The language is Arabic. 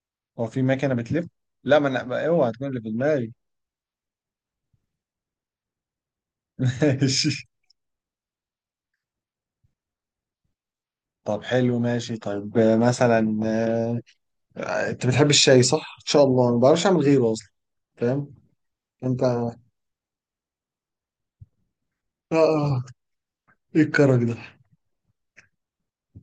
هو في مكنه بتلف لا ما انا ما- اوعى تكون اللي في دماغي ماشي طب حلو ماشي طيب آه، مثلا آه، آه، انت بتحب الشاي صح؟ ان شاء الله ما بعرفش اعمل غيره اصلا فاهم؟ انت اه آه، ايه الكرك ده؟